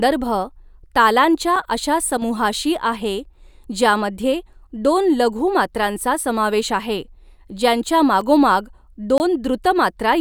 तालांच्या अशा समूहाशी आहे, ज्यामध्ये दोन लघू मात्रांचा समावेश आहे, ज्यांच्या मागोमाग दोन द्रुत मात्रा